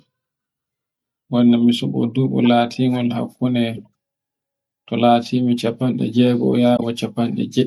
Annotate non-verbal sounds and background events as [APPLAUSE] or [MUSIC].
[NOISE] gonda mi subo duɓu latingol dubu hakkunde to latide cappande jewego yawa cappande